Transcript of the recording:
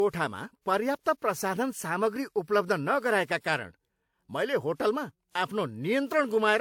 कोठामा पर्याप्त प्रसाधन सामग्री उपलब्ध नगराएका कारण मैले होटलमा आफ्नो नियन्त्रण गुमाएर